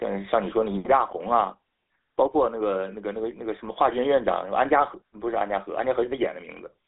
像像你说那倪大红啊，包括那个那个那个那个什么华卷院长，什么安家和不是安家和，安家和是他演的名字，